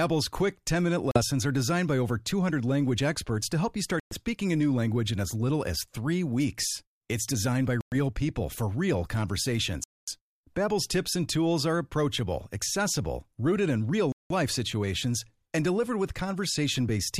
Babbel's quick 10-minute lessons are designed by over 200 language experts to help you start speaking a new language in as little as 3 weeks. It's designed by real people for real conversations. Babbel's tips and tools are approachable, accessible, rooted in real-life situations, and delivered with conversation-based